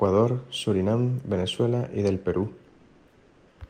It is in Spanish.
Ecuador, Surinam, Venezuela y del Perú.